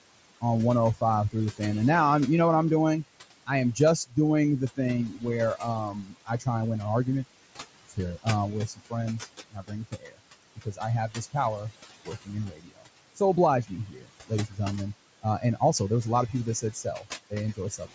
on 105 through the fan. And now I'm you know what I'm doing? I am just doing the thing where um I try and win an argument. Let's hear it. Uh, with some friends and I bring it to air because I have this power working in radio. So oblige me here, ladies and gentlemen. Uh, and also, there was a lot of people that said sell. They enjoy Subway.